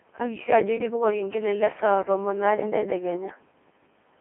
hakikisha ajo atipika olkengele le saa tomon are entedekenya